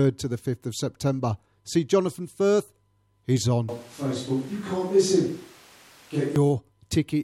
3rd to the 5th of September. See Jonathan Firth? He's on Facebook. You can't miss him. Get your ticket